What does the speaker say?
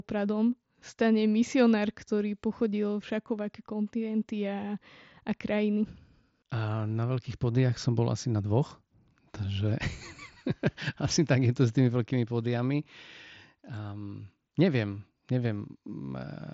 Popradom, stane misionár, ktorý pochodil všakovaké kontinenty a, a krajiny. A na veľkých podiach som bol asi na dvoch, takže asi tak je to s tými veľkými podiami. Um, neviem, neviem